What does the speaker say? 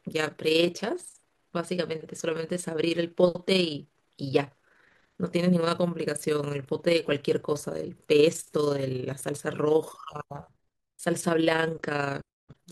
ya prehechas, básicamente solamente es abrir el pote y, y ya. No tienes ninguna complicación, el pote de cualquier cosa, del pesto, de la salsa roja, salsa blanca, y